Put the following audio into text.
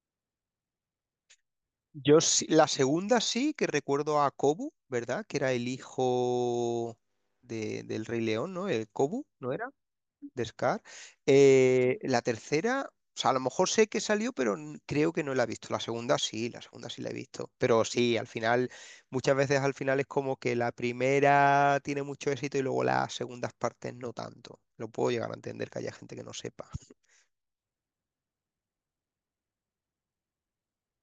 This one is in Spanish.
Yo sí- la segunda sí que recuerdo a Kobu, ¿verdad? Que era el hijo de- del Rey León, ¿no? El Kobu, ¿no era? De Scar. Eh, la tercera, o sea, a lo mejor sé que salió, pero n- creo que no la he visto. La segunda sí, la segunda sí la he visto. Pero sí, al final, muchas veces al final es como que la primera tiene mucho éxito y luego las segundas partes no tanto. Lo puedo llegar a entender que haya gente que no sepa.